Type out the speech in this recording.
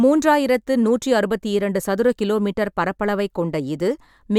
மூன்றாயிரத்து நூற்று அறுபத்திரண்டு சதுர கிலோமீட்டர் பரப்பளவைக் கொண்ட இது